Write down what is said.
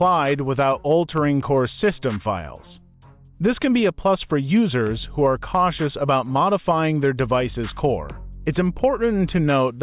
applied without altering core system files. This can be a plus for users who are cautious about modifying their device's core. It's important to note